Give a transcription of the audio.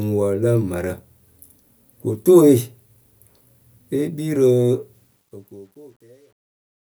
koŋwǝ lǝ mǝrǝ Kotooe lée kpii rɨ okookootɛɛyǝ.